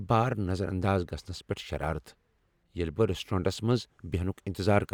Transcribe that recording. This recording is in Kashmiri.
بار نظر انداز گژھنس پیٹھ شرارت، ییٚلہ بہٕ ریسٹورینٹس منز بیہنک انتظار